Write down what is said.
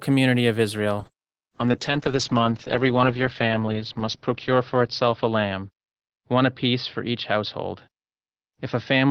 community of Israel, on the tenth of this month, every one of your families must procure for itself a lamb, one apiece for each household. If a family